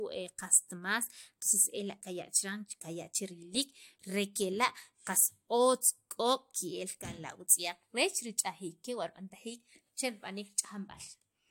qast mas entoces ela' kaya' chiran kaya' che riliik re kela' qas otz k'ok' ke'lkan la witzyaq reech rich'ajiik kewa' rib'aniik che rib'antajiik li ch'ajanb'al.